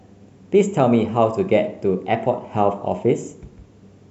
please tell me how to get to Airport Health Office